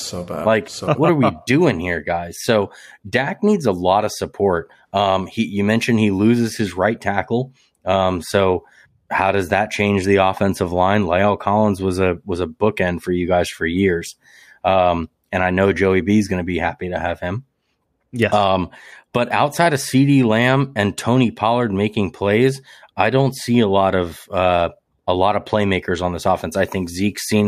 so bad. Like, so bad. what are we doing here, guys? So Dak needs a lot of support. Um, he, you mentioned he loses his right tackle. Um, so how does that change the offensive line? La'el Collins was a was a bookend for you guys for years, um, and I know Joey B is going to be happy to have him. Yeah. Um, but outside of CeeDee Lamb and Tony Pollard making plays, I don't see a lot of uh, a lot of playmakers on this offense. I think Zeke's seen